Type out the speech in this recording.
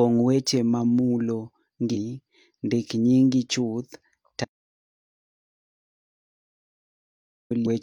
Pong' weche mamulo ngimani. Ndik nyingi chuth, onyuolie, weche